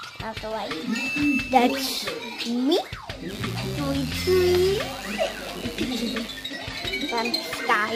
That's me. Three, three. And sky.